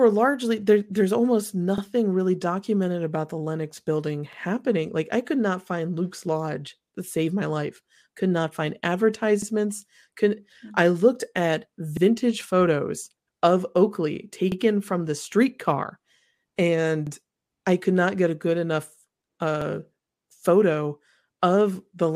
we're largely there, there's almost nothing really documented about the Lennox building happening. Like I could not find Luke's Lodge that saved my life. Could not find advertisements. Could mm. I looked at vintage photos of Oakley taken from the streetcar, and I could not get a good enough uh, photo of the